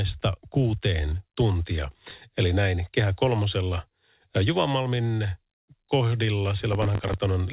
kuuteen tuntia. Eli näin kehä kolmosella Juvamalmin kohdilla siellä vanhan kartanon